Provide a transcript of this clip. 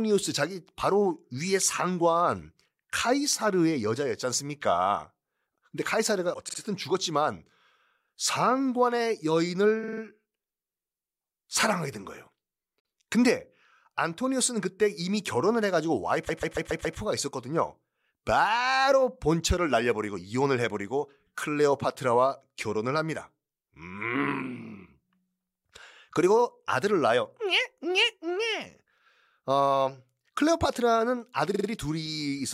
자기 바로 위에 상관 카이사르의 여자였지 않습니까? 근데 카이사르가 어쨌든 죽었지만 상관의 여인을 사랑하게 된 거예요. 근데 안토니우스는 그때 이미 결혼을 해가지고 와이프가 있었거든요. 바로 본처를 날려버리고 이혼을 해버리고 클레오파트라와 결혼을 합니다. 음. 그리고 아들을 낳아요. 어, 클레오파트라는 아들이 둘이